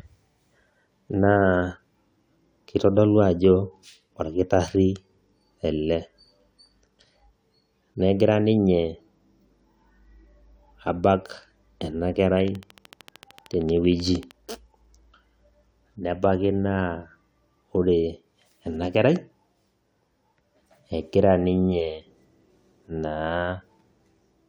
naa kitodolu ajo orkitarri ele. Negira ninye abak enakerai tenewueji. Nebaiki naa ore enakerai, egira ninye naa